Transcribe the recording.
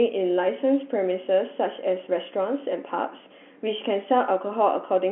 in licensed premises such as restaurants and pubs which can sell alcohol according